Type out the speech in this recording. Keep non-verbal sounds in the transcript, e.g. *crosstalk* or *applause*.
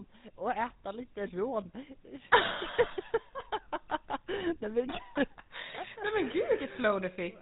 och äta lite rån. *laughs* *laughs* *laughs* Nej men gud. Nej men gud vilket flow du fick.